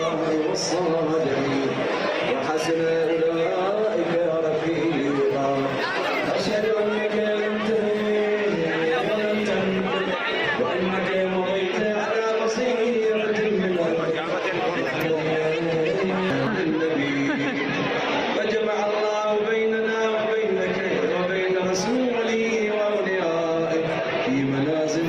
والصالحين وحسن أولئك رفيقا أشهد أنك لم تهين ولم وأنك مضيت على بصيرة من النبي فجمع الله بيننا وبينك وبين رسولك